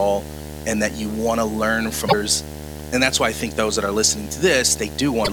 all and that you want to learn from others. And that's why I think those that are listening to this, they do want